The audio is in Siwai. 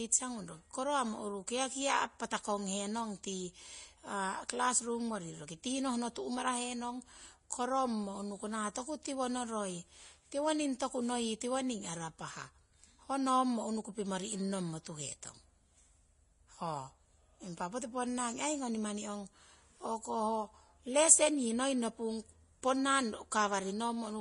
teachergung roki korowamo uruku kiakia patakonghe nongtii classroom koriroki tinohno tuhmarahenong korongmounui hahah tokutiwogoroi tiwoning tokunovi tiwoning arapah honnongmo unuku pimo rinnoong mo tuhetong. Impah hopuh pomahkii ho lesson pongna covering nongmo